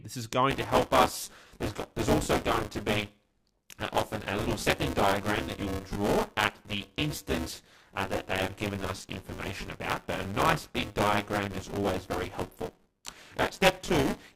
This is going to help us. There's, there's also going to be uh, often a little second diagram that you will draw at the instant uh, that they have given us information about. But a nice big diagram is always very helpful. Right, step two